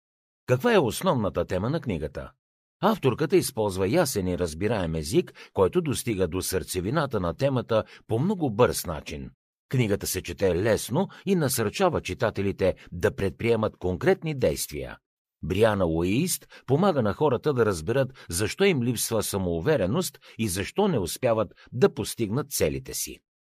Каква е основната тема на книгата? Авторката използва ясен и разбираем език, който достига до сърцевината на темата по много бърз начин. Книгата се чете лесно и насърчава читателите да предприемат конкретни действия. Бриана Уист помага на хората да разберат защо им липсва самоувереност и защо не успяват да постигнат целите си.